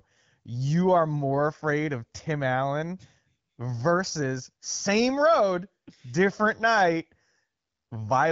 You are more afraid of Tim Allen versus same road, different night, violent